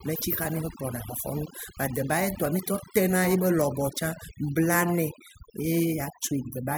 netixa mì xe kplɔna xɔxɔnu. Vɔa debayɛtɔa, mì trɔ tena yebe lɔbɔ tsã, blanɛ ye atsoe, debaya